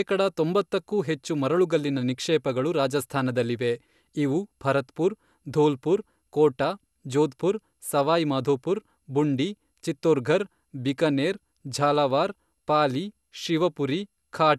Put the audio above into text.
ಶೇಕಡ ತೊಂಬತ್ತಕ್ಕೂ ಹೆಚ್ಚು ಮರಳುಗಲ್ಲಿನ ನಿಕ್ಷೇಪಗಳು ರಾಜಸ್ಥಾನದಲ್ಲಿವೆ, ಇವು ಭರತ್ಪುರ್, ಧೋಲ್ಪುರ್, ಕೋಟಾ, ಜೋಧ್ಪುರ್, ಸವಾಯ್ ಮಾಧೋಪುರ್, ಬುಂಡಿ, ಚಿತ್ತೋರ್ಘರ್, ಬಿಕನೇರ್, ಝಾಲಾವಾರ್, ಪಾಲಿ, ಶಿವಪುರಿ, ಖಾಟು